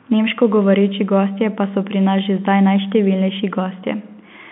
Nemško govoreči gostje pa so pri nas že zdaj najštevilnejši gostje.